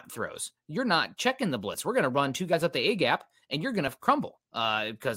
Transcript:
throws. You're not checking the blitz. We're going to run two guys up the A gap and you're going to crumble uh, because